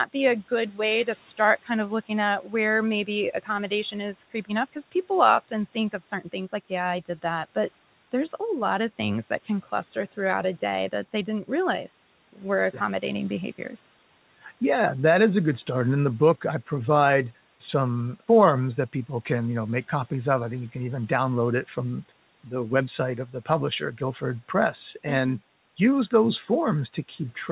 that be a good way to start kind of looking at where maybe accommodation is creeping up? Because people often think of certain things like, yeah, I did that. But there's a lot of things that can cluster throughout a day that they didn't realize were accommodating yeah. behaviors. Yeah, that is a good start. And in the book, I provide some forms that people can, you know, make copies of. I think you can even download it from the website of the publisher, Guilford Press, mm-hmm. and use those forms to keep